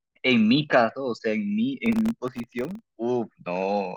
en mi caso, o sea, en mi, en mi posición, uf, no,